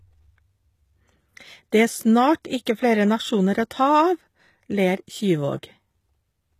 - Det er snart ikke flere nasjoner å ta av, ler Kyvåg.